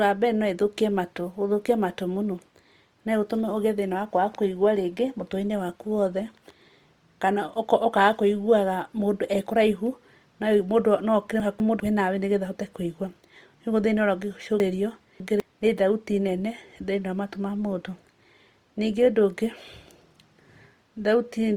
wa mbere no ĩthũkie matũ, gũthũkia matũ mũno. No ĩtũme ũgĩe thĩna wa kwaga kũigũa rĩngĩ mũtwe-inĩ waku wothe, kana ũkaga kũiguaga mũndũ e kũraihu no mũndũ hokire mũndũ hakuhĩ nawe nĩguo ũhote kũigua. Nĩguo thĩna ũrĩa ũngĩcũngĩrĩrio nĩ thauti nene thĩiniĩ wa matũ ma mũndũ. Ningĩ ũndũ ungĩ, thauti